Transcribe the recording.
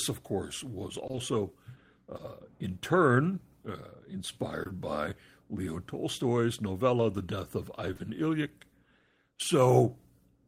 of course, was also uh, in turn uh, inspired by Leo Tolstoy's novella, The Death of Ivan Ilyich. So